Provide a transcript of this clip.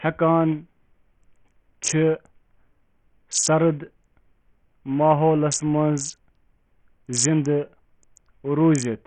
آسان یم تمن سردی منٛز زندٕ روزنس